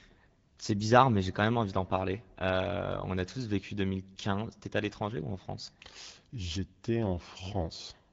c'est bizarre, mais j'ai quand même envie d'en parler. Euh, on a tous vécu 2015. T'étais à l'étranger ou en France J'étais en France.